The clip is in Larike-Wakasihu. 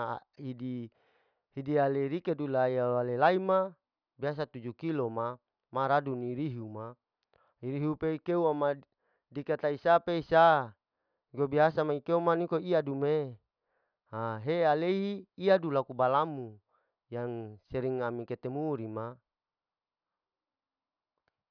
hidi, hidi rikedu lae walei lai ma biasa tuju kilo ma, maradun nirihu ma rihiu pe keu ama dikata sa pesa, biasa biasa ma ikeu niko iyadum'e, ha hialei iyadu laku balamu, yang sering ami ketemu rima.